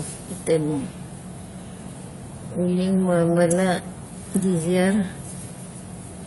itaning xuning ma, mala di ziar